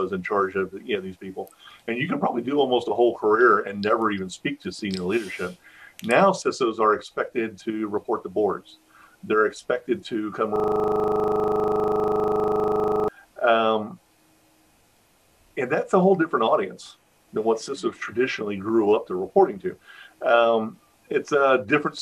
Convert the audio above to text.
was in charge of, you know, these people. And you can probably do almost a whole career and never even speak to senior leadership. Now CISOs are expected to report to boards they're expected to come um, and that's a whole different audience than what CISOs traditionally grew up to reporting to um, it's a different